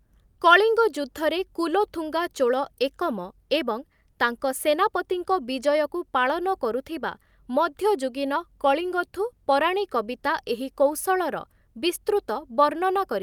କଳିଙ୍ଗ ଯୁଦ୍ଧରେ କୁଲୋଥୁଙ୍ଗା ଚୋଳ ଏକମ ଏବଂ ତାଙ୍କ ସେନାପତିଙ୍କ ବିଜୟକୁ ପାଳନ କରୁଥିବା ମଧ୍ୟଯୁଗୀନ କଳିଙ୍ଗଥୁ ପରାଣୀ କବିତା ଏହି କୌଶଳର ବିସ୍ତୃତ ବର୍ଣ୍ଣନା